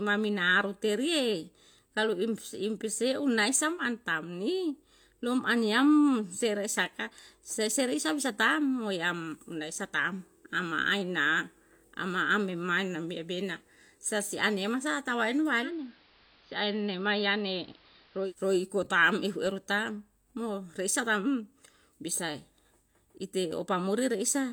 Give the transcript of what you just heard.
hima minaaru teriye, kali im impisie unae sam an tam ni, loman yam sere saka, seserisa bisa tam mo yam naisa tam, ama ae na, ama ame mae na mbe bena sa si an yem masa tawaen waele maneo, seaenema yane riko tam ehu eru tam mo reisa tam bisae ite opamusri reisa